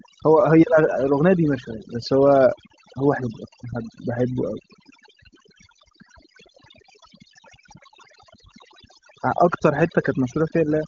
هو هي الأغ- الأغنية دي مشوية بس هو هو حلو أنا بحب بحبه قوي أكتر حتة كانت مشهورة فيها اللي هي